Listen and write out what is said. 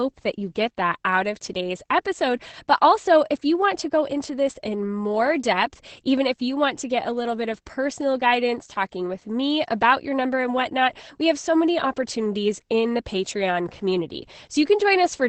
that you get that out of today's episode episode. But also, if you want to go into this in more depth, even if you want to get a little bit of personal guidance talking with me about your number and whatnot, we have so many opportunities in the Patreon community. So you can join us for